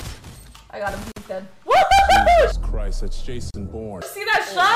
I got him. He's dead. Jesus Christ, that's Jason Bourne. See that oh.